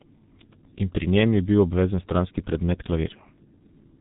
In pri njem je bil obvezni stranski predmet klavir.